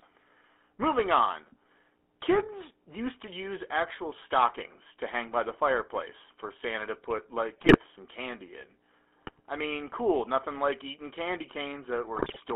Moving on. Kids used to use actual stockings to hang by the fireplace for Santa to put like gifts and candy in. I mean, cool, nothing like eating candy canes that were stored